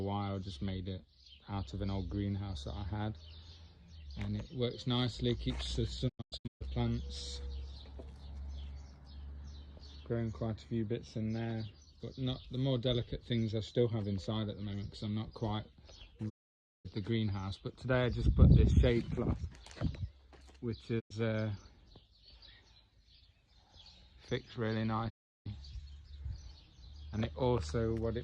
while, just made it out of an old greenhouse that I had. And it works nicely, keeps the sun off some of the plants. Growing quite a few bits in there, but not the more delicate things I still have inside at the moment because I'm not quite the greenhouse but today I just put this shade cloth which is uh, fixed really nicely and it also what it